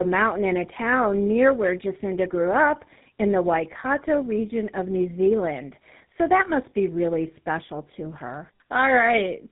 a mountain and a town near where Jacinda grew up in the Waikato region of New Zealand. So that must be really special to her. All right.